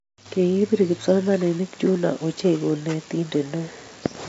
Kikibir kipsomaninik chuno ochei konetinte ne oo.